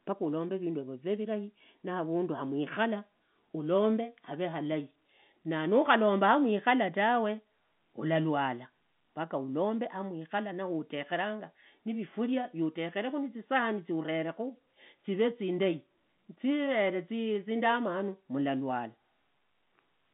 ulombe vindu yevo vivee vilai na avundu hamwikhala ulombe havee halai na nukhalombe amwikhala tawe ulalwala paka ulombe hamwikikhala na hutekheranya nivifuria viuteriheranga na zisahani zihurerehhu ziree zindaa, zivere zindamanu mulalwala.